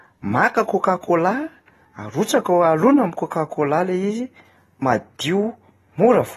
maka coacola arotsaka ao- alona am'cocacola lay izy, madio mora